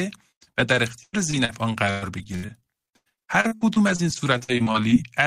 و در اختیار زینفان قرار بگیره. هر کدوم از این های مالی